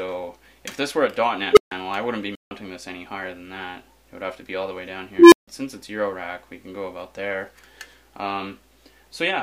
So if this were a .NET panel, I wouldn't be mounting this any higher than that. It would have to be all the way down here. since it's Eurorack, we can go about there. Um, so yeah,